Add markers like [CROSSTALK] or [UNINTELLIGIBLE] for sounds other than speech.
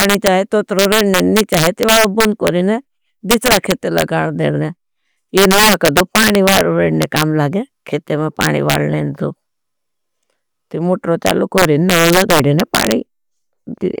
पानी चाहे तो रेड़ ने नी चाहे तो वरुग बंद करनेच्छे देसरा खातिर लगान देड़े। हिया ना वो पानी वाडो काम लागे खेते मा पानी वाडू सुन ले। टी मोटरों चालू करेन न लगाई लें न पानी। [UNINTELLIGIBLE]